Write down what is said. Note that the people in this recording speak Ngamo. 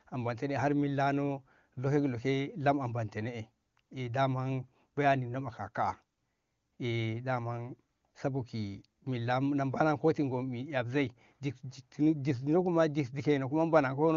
ki millano le lo kilo ke ambantana'e to daman bayaninno ki ka kaa'a e daman saboki milla mu na banankoti boni zoi diksheno kuma banankono